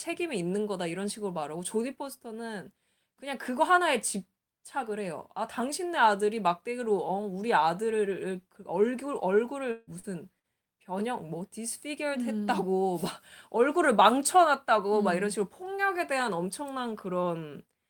책임이 있는 거다 이런 식으로 말하고 조디 포스터는 그냥 그거 하나에 집착을 해요. 아 당신네 아들이 막대기로 어 우리 아들을 그 얼굴 얼굴을 무슨 변형 뭐 디스피겨드 음. 했다고 막 얼굴을 망쳐놨다고 음. 막 이런 식으로 폭력에 대한 엄청난 그런